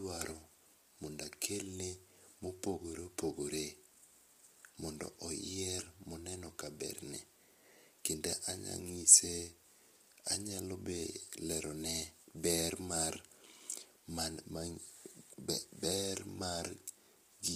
odwaro mondo akel ne ma opogore opogore mondo oyier mo oneno ka ber ne. Kendo anya ng'ise anyalo be lerone ber mar gi ber mar gi